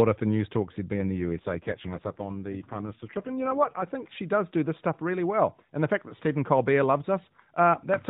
for News Talk ZB in the USA, catching us up on the Prime Minister's trip. And you know what? I think she does do this stuff really well. And the fact that Stephen Colbert loves us, uh, that's